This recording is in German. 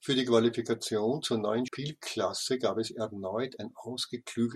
Für die Qualifikation zur neuen Spielklasse gab es erneut ein ausgeklügeltes